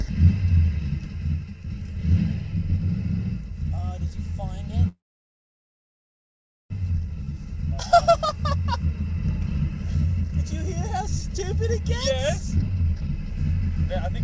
Uh, did you find it? did you hear how stupid it gets? Yes. Yeah, I think